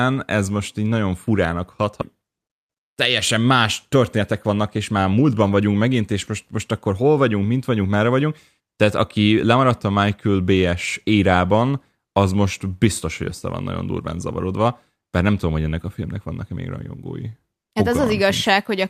ez most így nagyon furának hathat, teljesen más történetek vannak, és már múltban vagyunk megint, és most, most akkor hol vagyunk, mint vagyunk, merre vagyunk. Tehát aki lemaradt a Michael B.S. érában, az most biztos, hogy össze van nagyon durván zavarodva, bár nem tudom, hogy ennek a filmnek vannak-e még rajongói. Hát Fogalmam. az az igazság, hogy aki